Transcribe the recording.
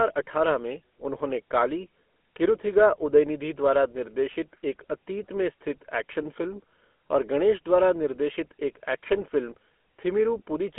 अठारह में, उन्होंने काली, किरुथिगा उदयनिधि द्वारा निर्देशित एक अतीत में स्थित एक्शन फ़िल्म, और गणेश द्वारा निर्देशित एक एक्शन फ़िल्म थिमिरु पुदीचवन